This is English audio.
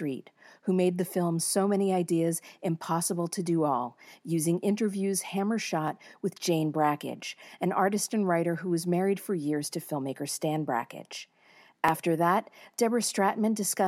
Street, who made the film So Many Ideas Impossible to Do All, using interviews hammer shot with Jane Brakhage, an artist and writer who was married for years to filmmaker Stan Brakhage. After that, Deborah Stratman discusses